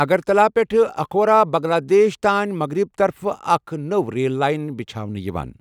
آگراتَلہ پٮ۪ٹھٕ اَکھورا بنگلہ دیشَ تانہِ مغرِب طرفہٕ اَکھ نٔو ریل لاین بِچھاونہٕ یوان ۔